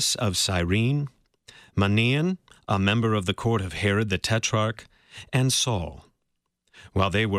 of Cyrene, Manaen, a member of the court of Herod the Tetrarch, and Saul. While they were